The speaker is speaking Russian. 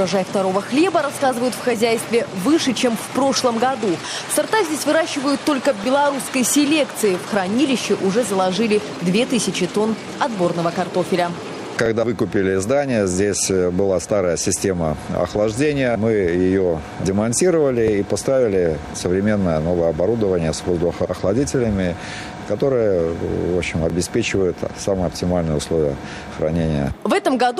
Урожай второго хлеба рассказывают, в хозяйстве выше, чем в прошлом году. Сорта здесь выращивают только белорусской селекции. В хранилище уже заложили 2000 тонн отборного картофеля когда выкупили здание, здесь э, была старая система охлаждения. Мы ее демонтировали и поставили современное новое оборудование с воздухоохладителями которые в общем, обеспечивают самые оптимальные условия хранения. В этом году